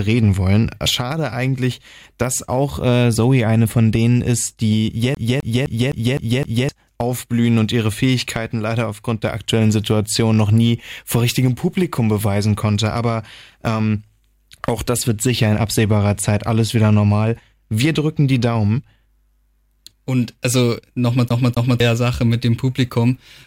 reden wollen. Schade eigentlich, dass auch äh, Zoe eine von denen ist, die jetzt aufblühen und ihre Fähigkeiten leider aufgrund der aktuellen Situation noch nie vor richtigem Publikum beweisen konnte. Aber ähm, auch das wird sicher in absehbarer Zeit alles wieder normal. Wir drücken die Daumen. Und also nochmal der Sache mit dem Publikum.